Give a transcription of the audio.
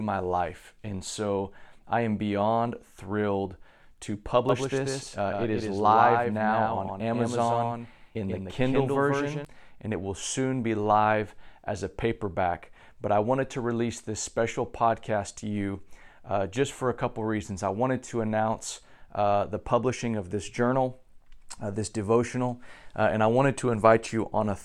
my life. And so I am beyond thrilled to publish this. Uh, it is live now on Amazon in the Kindle version, and it will soon be live as a paperback. But I wanted to release this special podcast to you uh, just for a couple reasons. I wanted to announce uh, the publishing of this journal, uh, this devotional, uh, and I wanted to invite you on a